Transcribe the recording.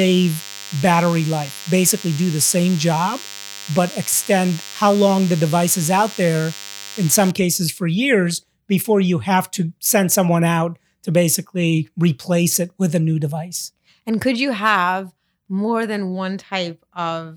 save battery life. Basically, do the same job, but extend how long the device is out there, in some cases for years, before you have to send someone out to basically replace it with a new device. And could you have more than one type of